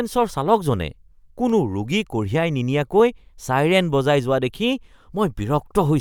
চালকজনে কোনো ৰোগী কঢ়িয়াই নিনিয়াকৈ ছাইৰেন বজাই যোৱা দেখি মই বিৰক্ত